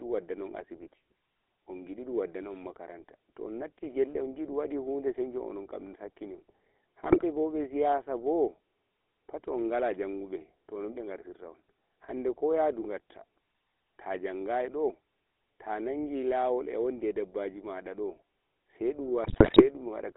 dum wadda noon asibiti un gidi dum wadda nodon makaranta to onnatiti gelle un gi'i dunwadi hode sai giion ononkam dun sakkinion hambe bo be siyasa bo pat ongala jangube to non be gartitaon hande ko yadu gatta ta jangayi do ta naggi lawol e wondi eh dabbajima sai dum warta sai dum wada ka